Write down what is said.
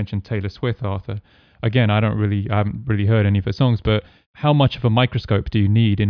mentioned Taylor Swift, Arthur. Again, I don't really, I haven't really heard any of her songs, but how much of a microscope do you need in